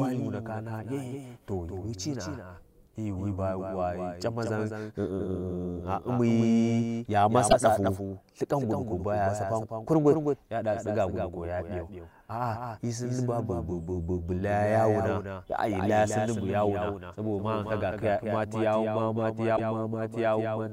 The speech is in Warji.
wani’i, wundaka naha ye, Yuuwi cini’a, hyi yuuwi ba wa, un C’amʒanna ghi-ghi a Ummi ya masa ɗafuwu, Lthikan guɗi baya sapa kingurt, yaɗa tsiga guɗi ya P’iyau, a,a hyi Sinni ba bu-bu-bu-bu Laya Yawuna, ah ghi Laya Sinni bu yawuna, saboda sabodi ma ndaka U’mma ti yawun, wa U’mma ti yawun, ma Umma ti yawun, ma